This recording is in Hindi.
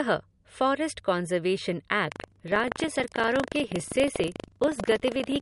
फ़ॉरेस्ट कंज़र्वेशन एक्ट राज्य सरकारों के हिस्से से उस गतिविधि